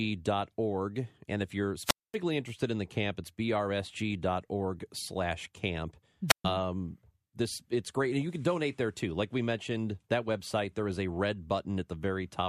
brsg.org. And if you're specifically interested in the camp, it's brsg.org slash camp. Um, this it's great. You can donate there too. Like we mentioned, that website there is a red button at the very top